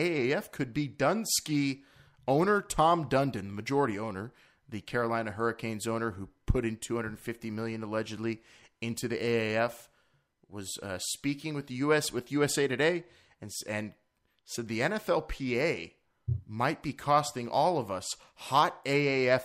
AAF could be Dunsky owner Tom Dundon, the majority owner, the Carolina Hurricanes owner who put in 250 million allegedly into the AAF, was uh, speaking with the U.S. with USA Today and and said the NFLPA might be costing all of us hot AAF